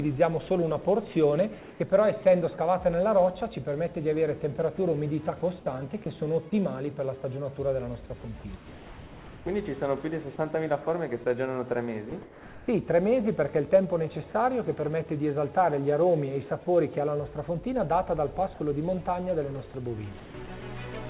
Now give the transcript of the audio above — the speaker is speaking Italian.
utilizziamo solo una porzione che però essendo scavata nella roccia ci permette di avere temperatura e umidità costante che sono ottimali per la stagionatura della nostra fontina. Quindi ci sono più di 60.000 forme che stagionano tre mesi? Sì, tre mesi perché è il tempo necessario che permette di esaltare gli aromi e i sapori che ha la nostra fontina data dal pascolo di montagna delle nostre bovine.